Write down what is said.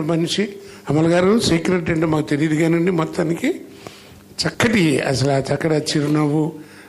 మనిషి అమలు గారు సీక్రెట్ అంటే మాకు తెలియదు కానండి మొత్తానికి చక్కటి అసలు ఆ చక్కటి చిరునవ్వు